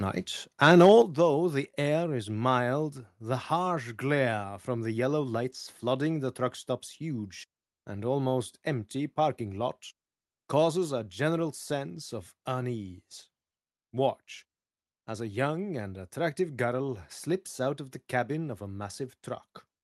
night, and although the air is mild, the harsh glare from the yellow lights flooding the truck stop's huge and almost empty parking lot causes a general sense of unease. Watch as a young and attractive girl slips out of the cabin of a massive truck.